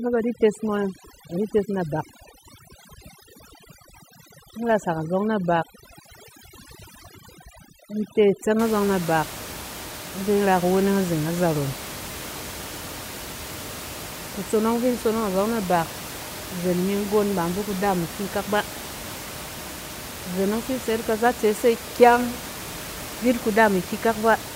fɛ ba di tos mo, ba di tes na bak. In rasak azↄng na bak, in te itsɛng azↄng na bak, in bin ra kuweneng a zeng na zaron. Kusonong fin sonong azↄng na bak, izen imi nggon ba in bi kudaam ikyikak ba. Izen ↄng fi se, kazatse se kyang, vit kudaam ikyikak ba.